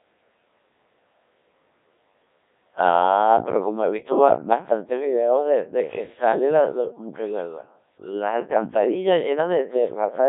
Ah, pero como he visto ba- bastantes videos de, de que sale la, la- como que la, la- las alcantarillas llenas de, de rata